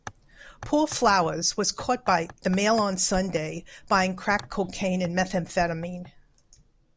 Paul Flowers, was caught by the "Mail on Sunday" buying crack cocaine and methamphetamine.